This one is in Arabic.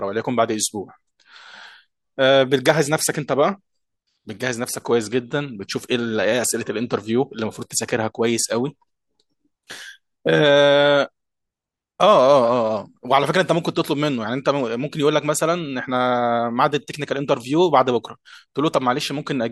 وليكن بعد اسبوع آه، بتجهز نفسك انت بقى بتجهز نفسك كويس جدا بتشوف ايه ال- إيه اسئله الانترفيو اللي المفروض تذاكرها كويس قوي اه اه اه اه آه. وعلى فكره انت ممكن تطلب منه يعني انت ممكن يقول لك مثلا احنا ميعاد التكنيكال انترفيو بعد بكره تقول له طب معلش ممكن ناجله